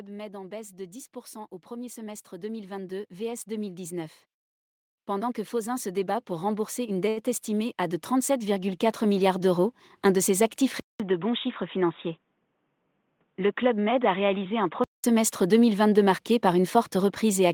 Med en baisse de 10% au premier semestre 2022 vs 2019. Pendant que Fauzin se débat pour rembourser une dette estimée à de 37,4 milliards d'euros, un de ses actifs révèle de bons chiffres financiers. Le Club Med a réalisé un premier semestre 2022 marqué par une forte reprise et